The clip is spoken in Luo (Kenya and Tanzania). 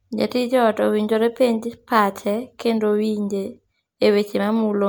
Jatij ot owinjore penj pache kendo winje e weche mamulo